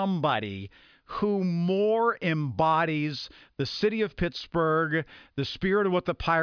somebody who more embodies the city of Pittsburgh, the spirit of what the Pirates